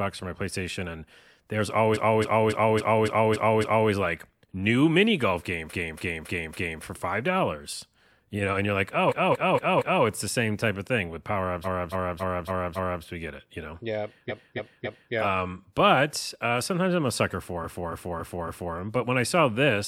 Xbox or my PlayStation and there's always like new mini golf game for five dollars. You know, and you're like, oh, it's the same type of thing with power ups. We get it, you know. Yeah, yeah. Um, but uh, sometimes I'm a sucker for them. But when I saw this